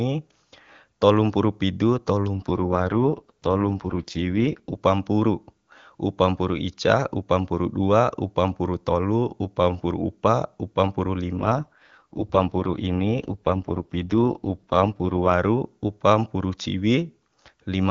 tolu mpuru pidu tolu mpuru waru tolu mpuru ciwi upa mpuru upa mpuru ica upa mpuru dua upa mpuru tolu upa mpuru upa upa mpuru lima upa mpuru ini upa mpuru pidu upa mpuru waru upa mpuru ciwi lima